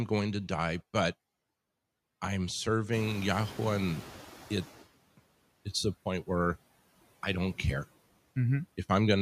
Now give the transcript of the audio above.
going to die, but I'm serving Yahweh, and it, it's the point where I don't care. Mm-hmm. If I'm going